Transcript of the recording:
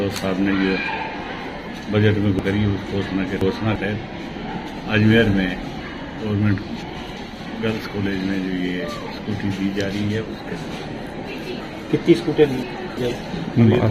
साहब ने जो बजट में घोषणा करी उस घोषणा के तहत अजमेर में गवर्नमेंट गर्ल्स कॉलेज में जो ये स्कूटी दी जा रही है उसके कितनी स्कूटर दी जाएगी